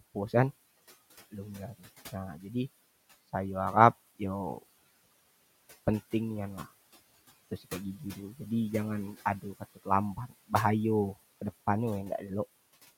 keropos kan jadi sayo harap yo penting nian lah kito sikat gigi tu, jadi jangan ado kato telambat bahayo kedepan nnyo kito nyesal.